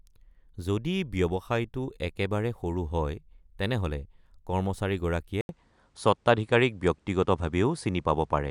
যদি ব্যৱসায়টো একেবাৰে সৰু হয়, তেনেহ’লে কৰ্মচাৰী গৰাকীয়ে স্বত্বাধিকাৰীক ব্যক্তিগতভাবেও চিনি পাব পাৰে।